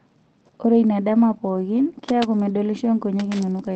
Ore ina dama pookin, keeku medolisho nkonyek inono